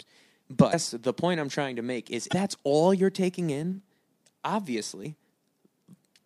But guess the point I'm trying to make is that's all you're taking in, obviously